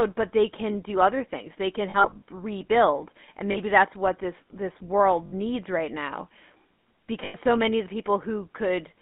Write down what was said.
but they can do other things they can help rebuild and maybe that's what this this world needs right now because so many of the people who could